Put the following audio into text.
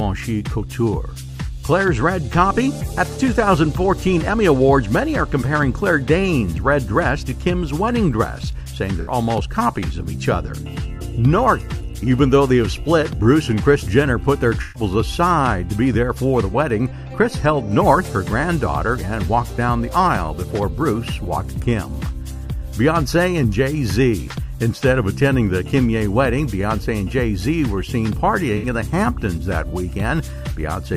Givenchy Couture. Claire's red copy? At the 2014 Emmy Awards, many are comparing Claire Danes' red dress to Kim's wedding dress, saying they're almost copies of each other. North even though they have split, Bruce and Kris Jenner put their troubles aside to be there for the wedding. Kris held North, her granddaughter, and walked down the aisle before Bruce walked Kim. Beyonce and Jay Z. Instead of attending the Kimye wedding, Beyonce and Jay Z were seen partying in the Hamptons that weekend. Beyonce